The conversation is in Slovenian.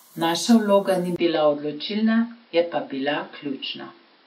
Naša vloga ni bila odločilna, je pa bila ključna.